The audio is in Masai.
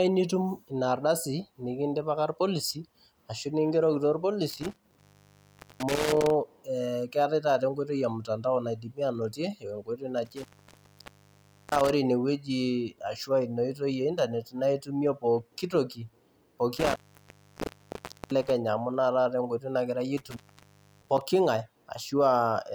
nitum ina ardasi nikindipaka irpolisi ashu nikingerokito irpolisi keetae taata enkoitoi emtandao naidimi anotie enkoitoi naji ore inewueji ashua ina oitoi e internet naitumie pokitoki poki kenya amu ina taata enkoitoi nagirae poking'ae ashua